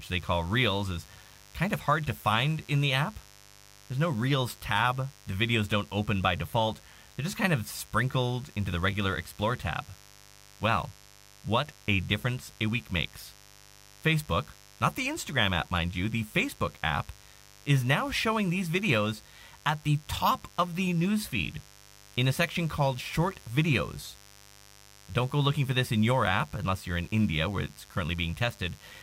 they call Reels, is kind of hard to find in the app. There's no Reels tab. The videos don't open by default. They're just kind of sprinkled into the regular Explore tab. Well, what a difference a week makes. Facebook, not the Instagram app, mind you, the Facebook app, is now showing these videos at the top of the newsfeed in a section called Short Videos. Don't go looking for this in your app unless you're in India where it's currently being tested,